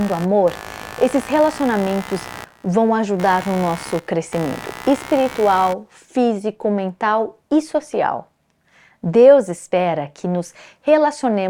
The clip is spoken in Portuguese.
amor, esses relacionamentos vão ajudar no nosso crescimento espiritual, físico, mental e social. Deus espera que nos relacionemos